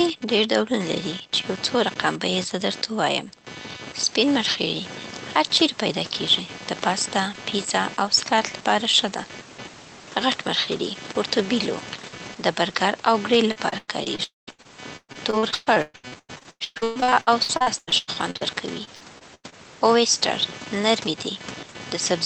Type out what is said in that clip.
دیر دولونه لړی چی یو سو رقم به یی زه درته ووایم: سپین مرخېړۍ هرچیرې پیدا کېږي، د پاستا، پیزا او سالاد لپاره ښه ده. غټه مرخېړۍ پورټوبیلو د برګر او ګریل لپاره کارېږي. تور خړ شوروا او ساس ته ښه خوند ورکوي. اوېستر نرمې دي، د